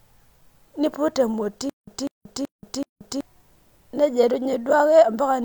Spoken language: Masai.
niput emoti. nejerunye duo ake ampaka